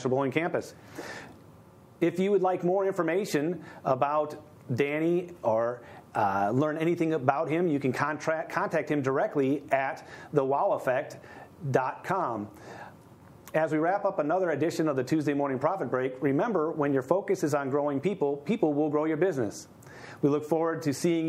Bowling Campus. If you would like more information about Danny or uh, learn anything about him, you can contract, contact him directly at thewoweffect.com. As we wrap up another edition of the Tuesday Morning Profit Break, remember when your focus is on growing people, people will grow your business. We look forward to seeing